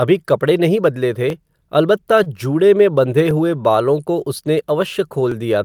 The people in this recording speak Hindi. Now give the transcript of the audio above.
अभी कपडे नहीं बदले थे, अलबत्ता जूडे में बंधे हुए बालों को उसने, अवश्य खोल दिया